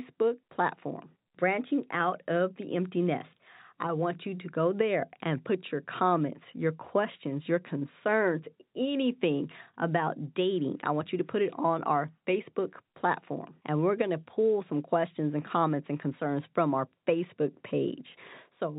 Facebook platform branching out of the empty nest. I want you to go there and put your comments, your questions, your concerns, anything about dating. I want you to put it on our Facebook platform. And we're going to pull some questions and comments and concerns from our Facebook page. So